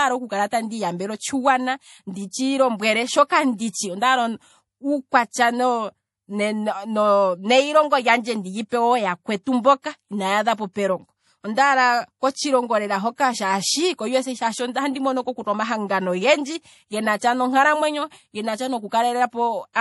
okukala tandi iyambele otshigwana, nditshi lombwele shoka nditshi, ondaala uukwatya no- no- neyilongo lyandje ndi lipe wo oyaakwetu mboka inaya adhapo pelongo, ondaala kotshilongo hoka shaashi, ko usa ohandi monoko kuna omahangano ogendji genatsha nonkalamwenyo, genatsha noku kalelapo